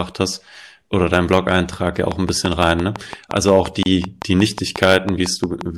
hast, oder dein Blog-Eintrag ja auch ein bisschen rein. Ne? Also auch die, die Nichtigkeiten, wie du,